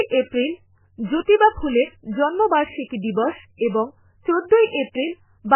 April Jyotiba ফুলের জন্মবার্ষিকী দিবস এবং চোদ্দোই এপ্রিল